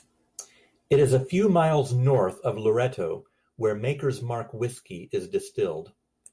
It is a few miles north of Loretto where Maker's Mark whiskey is distilled.